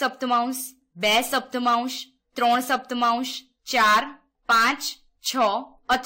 સપ્તમાંશ બે સપ્તમાંશ ત્રણ સપ્તમાંશ ચાર પાંચ છ